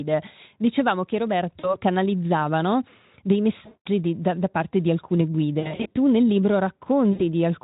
guide. Dicevamo che Roberto canalizzavano dei messaggi di, da, da parte di alcune guide e tu nel libro racconti di